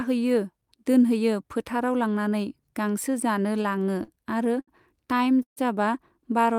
खाहैयो, दोनहैयो फोथाराव लांनानै गांसो जानो लाङो आरो टाइम जाबा